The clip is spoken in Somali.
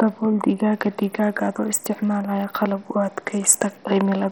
dabool digaagga digaaga adoo isticmaalaya qalab u adkaysta cimilada.